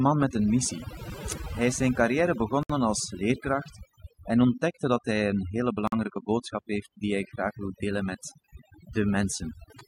man met een missie. Hij is zijn carrière begonnen als leerkracht en ontdekte dat hij een hele belangrijke boodschap heeft die hij graag wil delen met de mensen.